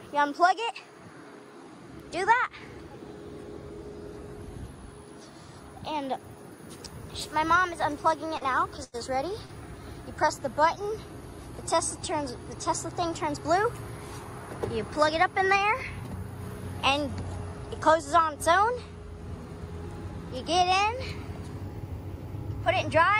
You unplug it, do that, and my mom is unplugging it now because it is ready press the button, the Tesla turns the Tesla thing turns blue. You plug it up in there and it closes on its own. You get in, put it in drive,